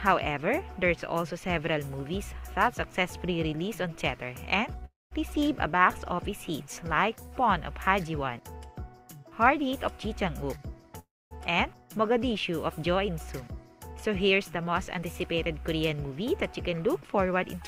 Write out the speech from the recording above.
However, there's also several movies that successfully released on theater and received a box office hits like Pawn of Ha Ji-won, Hard Hit of Ji Chang-wook, and Mogadishu of Jo In-sung. So here's the most anticipated Korean movie that you can look forward in